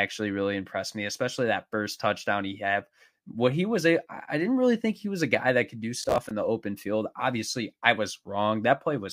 actually really impressed me, especially that first touchdown he had. What he was a, I didn't really think he was a guy that could do stuff in the open field. Obviously, I was wrong. That play was